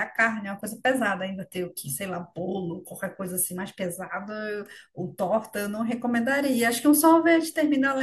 a carne, é uma coisa pesada. Ainda ter o que, sei lá, bolo, qualquer coisa assim mais pesada, ou torta, eu não recomendaria. Acho que um sorvete termina